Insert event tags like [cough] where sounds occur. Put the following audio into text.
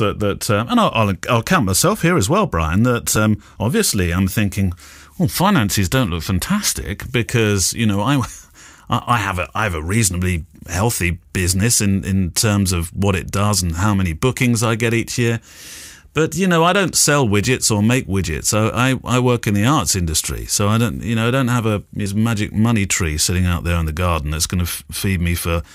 that, that um, and I'll, I'll, I'll, count myself here as well, Bryan, that um, obviously I'm thinking, well, finances don't look fantastic because you know [laughs] I, I have a I have a reasonably healthy business in in terms of what it does and how many bookings I get each year. But you know, I don't sell widgets or make widgets. I, I, I work in the arts industry, so I don't you know I don't have a magic money tree sitting out there in the garden that's going to f- feed me for